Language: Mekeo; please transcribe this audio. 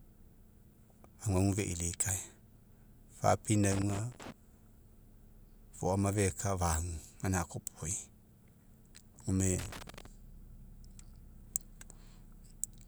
aguagu fai'ilikae, fapinauga foama feka fania, gaina amui, gome,